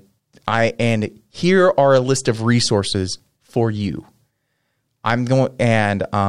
I and here are a list of resources for you I'm going, and